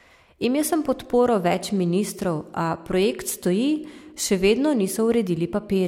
Imel sem podporo več ministrov, a projekt stoji, še vedno niso uredili papirjev.